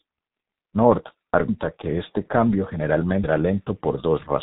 North argumenta que este cambio generalmente será lento por dos